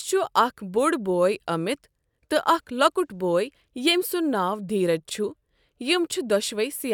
چھُ اکھ بوٚڈ بوے امیت تہٕ اکھ لۄکُٹ بوے ییٚمۍ سُنٛد ناو دھیرج چھُ، یِم چھِ دۄشوٕے